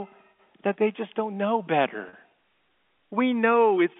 that they just don't know better. We know it's